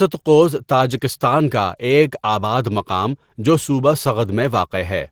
خستقوز Tajikistan کا ایک آباد مقام جو صوبہ سغد میں واقع ہے.